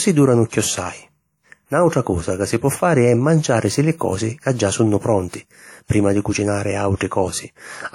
dùranu chiossai. Nàutra cosa ca si po fari è manciàrisi li cosi ca già sunnu pronti, prima di cucinari àutri cosi,